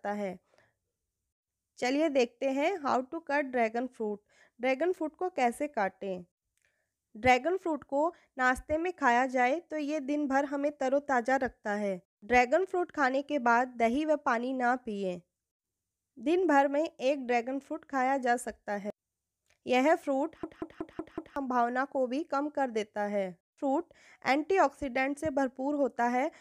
है चलिए देखते हैं how to cut dragon fruit dragon fruit को कैसे काटें ड्रैगन फ्रूट को नाश्ते में खाया जाए तो ये दिन भर हमें तरोताज़ा रखता है ड्रैगन फ्रूट खाने के बाद दही व पानी ना पिए दिन भर में एक ड्रैगन फ्रूट खाया जा सकता है यह फ्रूट संभावना को भी कम कर देता है फ्रूट एंटीऑक्सीडेंट से भरपूर होता है